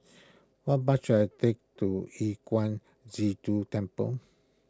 what bus should I take to Yu Huang Zhi Zun Temple